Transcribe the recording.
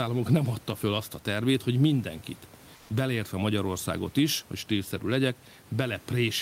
Államok nem adta föl azt a tervét, hogy mindenkit beleértve Magyarországot is, hogy stílszerű legyek, belepréselje